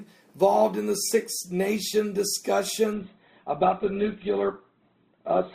involved in the Six Nation discussions about the nuclear uh,